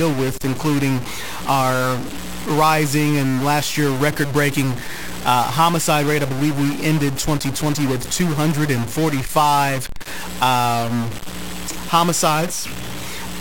with, including our rising and last year record breaking uh, homicide rate. I believe we ended 2020 with 245 um, homicides.